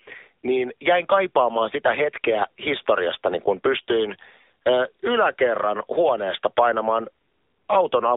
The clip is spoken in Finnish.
niin jäin kaipaamaan sitä hetkeä historiasta, niin kun pystyin yläkerran huoneesta painamaan auton